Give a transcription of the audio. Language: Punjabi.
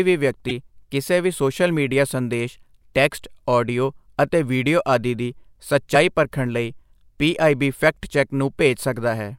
ਵੀ ਵਿਅਕਤੀ ਕਿਸੇ ਵੀ ਸੋਸ਼ਲ ਮੀਡੀਆ ਸੰਦੇਸ਼ ਟੈਕਸਟ, ਆਡੀਓ ਅਤੇ ਵੀਡੀਓ ਆਦਿ ਦੀ ਸਚਾਈ ਪਰਖਣ ਲਈ ਪੀਆਈਬੀਫੈਕਟਚੈੱਕ ਨੂੰ ਭੇਜ ਸਕਦਾ ਹੈ।